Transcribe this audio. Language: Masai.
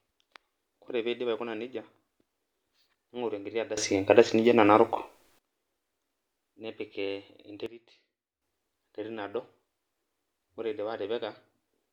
ore pidip aikuna nejia ningoribenkitibardasi narok nepik enterit nado ore idipa atipika